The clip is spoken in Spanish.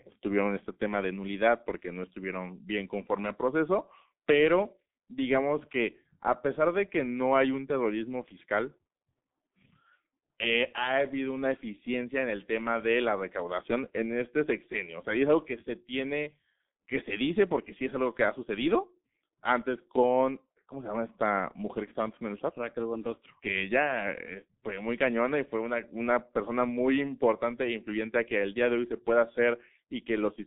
tuvieron este tema de nulidad porque no estuvieron bien conforme al proceso, pero digamos que a pesar de que no hay un terrorismo fiscal, eh, ha habido una eficiencia en el tema de la recaudación en este sexenio. O sea, es algo que se tiene que se dice, porque sí es algo que ha sucedido, antes con, ¿cómo se llama esta mujer que estaba antes en el SAT? Raquel Buenrostro. Que ella eh, fue muy cañona y fue una, una persona muy importante e influyente a que el día de hoy se pueda hacer y que los